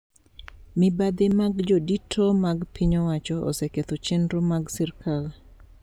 Mibadhi mag jodito mag piny owacho oseketho chendro mag sirkal